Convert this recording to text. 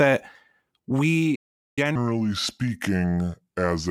that we generally speaking as an